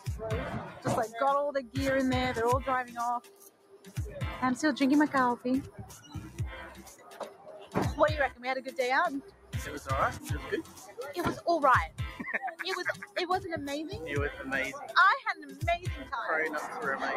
just like got all the gear in there. They're all driving off. I'm still drinking my coffee. What do you reckon? We had a good day out? It was alright. It was good. It was alright it was it wasn't amazing. It was amazing. I had an amazing time. Cronuts were